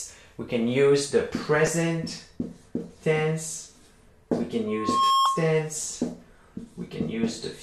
We can use the present tense, we can use the past tense, we can use the